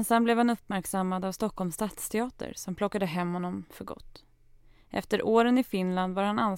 sen blev han uppmärksammad av Stockholms stadsteater som plockade hem honom för gott. Efter åren i Finland var han